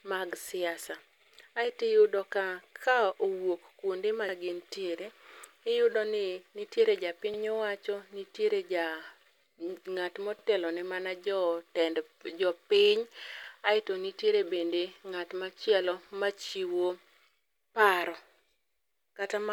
mag siasa. Aeti yudo ka, ka owuok kuonde ma gin tiere, iyudo ni nitiere ja piny owacho, nitiere ja ng'at motelo ne mana jo tend jo piny. Aeto nitiere bende ng'at machielo machiwo paro, kata